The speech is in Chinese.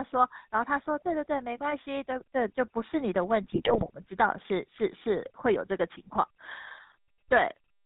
说。然后他说，对对对，没关系，对对，就不是你的问题，就我们知道是是是会有这个情况，对，